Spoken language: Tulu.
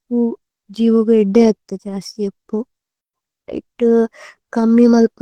ഉപ്പു ജീവോഗു ഏദ്ദേ അത്ത। ജസ്ഥി ഉപ്പു കമ്മി മല്പുന